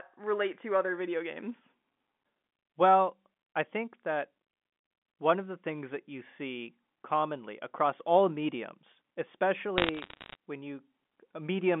relate to other video games? Well, I think that one of the things that you see commonly across all mediums, especially when you uh, mediums